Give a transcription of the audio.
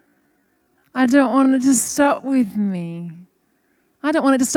I don't want it to stop with me. I don't want it to stop